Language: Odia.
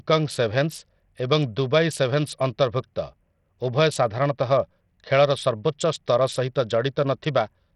ହଂକଂ ସେଭେନ୍ସ ଏବଂ ଦୁବାଇ ସେଭେନ୍ସ ଅନ୍ତର୍ଭୁକ୍ତ, ଉଭୟ ସାଧାରଣତଃ ଖେଳର ସର୍ବୋଚ୍ଚ ସ୍ତର ସହିତ ଜଡ଼ିତ ନଥିବା